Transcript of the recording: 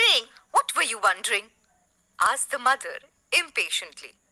What were you wondering? asked the mother impatiently.